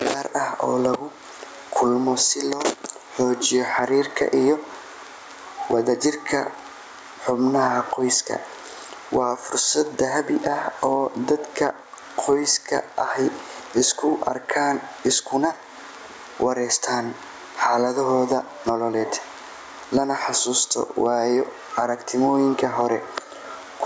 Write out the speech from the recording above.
gaar ah oo lagu kulmo si loo xoojiyo xiriirka iyo wadajirka xubnaha qoyska. Waa fursad dahabi ah oo dadka qoyska ahi isku arkaan, iskuna waraystaan xaaladahooda nololeed, lana xasuusto waaya aragnimooyinkii hore.